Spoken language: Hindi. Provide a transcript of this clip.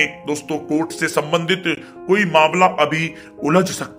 दोस्तों कोर्ट से संबंधित कोई मामला अभी उलझ सकता